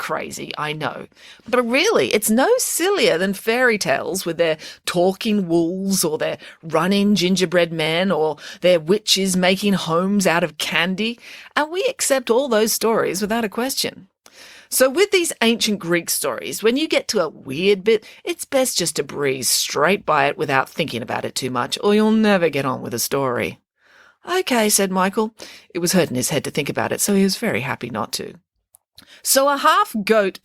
crazy, I know. But really, it's no sillier than fairy tales with their talking wolves or their running gingerbread men or their witches making homes out of candy. And we accept all those stories without a question. So, with these ancient Greek stories, when you get to a weird bit, it's best just to breeze straight by it without thinking about it too much, or you'll never get on with a story. Okay, said Michael. It was hurting his head to think about it, so he was very happy not to. So, a half goat